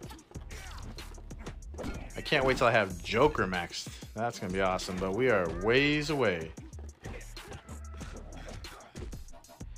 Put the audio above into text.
can't wait till I have Joker maxed. That's gonna be awesome, but we are ways away.